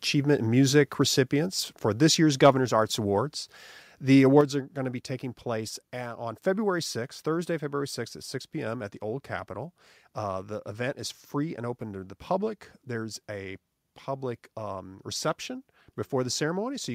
Achievement Music recipients for this year's Governor's Arts Awards. The awards are going to be taking place at, on February 6th, Thursday, February 6th at 6 p.m. at the Old Capitol. Uh, the event is free and open to the public. There's a public um, reception before the ceremony, so you